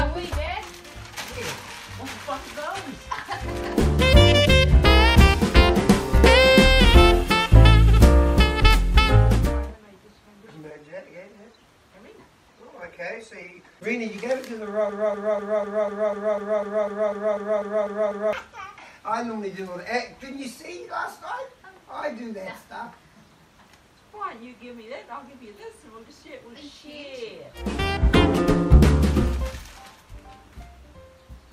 Okay, so Rena, you gave it to the wrong I normally do all that. Didn't you see last night? I do that stuff. Why do you give me that? I'll give you this, and we'll just shit. We'll shit.